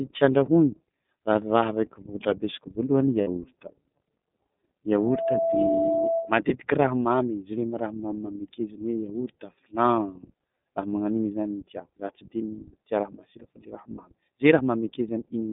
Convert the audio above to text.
tsy andrahoigny, ra- raha raiky volabesiko voalohany yaourt, yaourt de matetiky raha mamy zay miraha mamimamy ake zany hoe yaourt, flan, raha magna an'igny zany tiàko, za tsy de n- tia raha masira fa le raha mamy, zay raha mamy ake zany igny